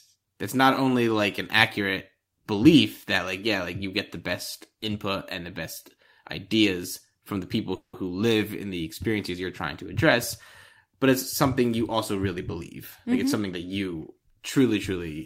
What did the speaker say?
that's not only like an accurate belief that like yeah like you get the best input and the best ideas from the people who live in the experiences you're trying to address but it's something you also really believe like mm-hmm. it's something that you truly truly